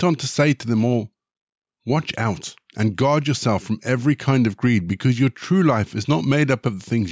on to say to them all, Watch out and guard yourself from every kind of greed because your true life is not made up of the things